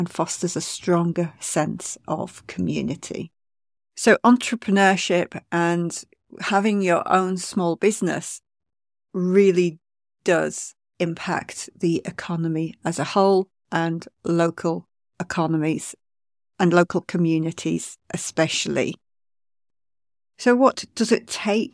and fosters a stronger sense of community. So, entrepreneurship and having your own small business really does impact the economy as a whole and local economies and local communities, especially. So, what does it take